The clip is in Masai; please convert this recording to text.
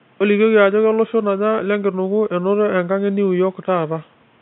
tolikioki ajo keloshon aja lenkinuku enoto enkang kitok enew york taata